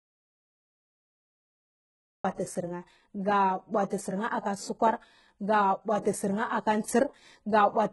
buwodi sirye aka sukur ar buwati sirye ake tsir, ka buwadir